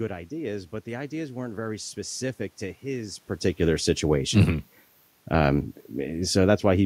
good ideas, but the ideas weren't very specific to his particular situation. Mm-hmm. Um, so that's why he